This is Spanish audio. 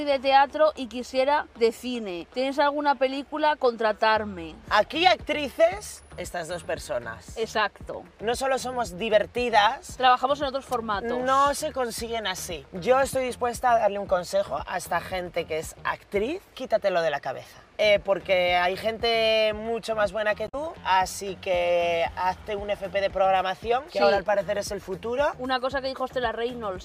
de teatro y quisiera de cine. ¿Tienes alguna película? Contratarme. Aquí actrices estas dos personas. Exacto. No solo somos divertidas. Trabajamos en otros formatos. No se consiguen así. Yo estoy dispuesta a darle un consejo a esta gente que es actriz. Quítatelo de la cabeza. Eh, porque hay gente mucho más buena que tú, así que hazte un FP de programación, que ahora al parecer es el futuro. Una cosa que dijo la Reynolds,